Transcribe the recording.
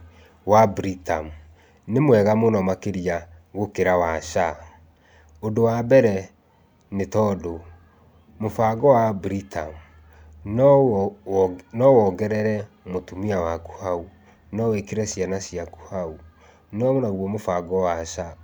wa Britam, nĩ mwega mũno makĩria gũkĩra wa SHA. Ũndũ wa mbere nĩ tondũ mũbango wa Britam nowongerere mũtumia waku hau, no wĩkĩre ciana ciaku hau, no naguo mũbango wa SHA,